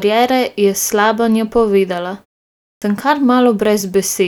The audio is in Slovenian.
kariere je Slabanja povedala: "Sem kar malo brez besed.